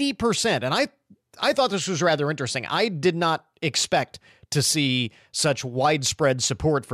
80%, and I, I thought this was rather interesting. I did not expect to see such widespread support for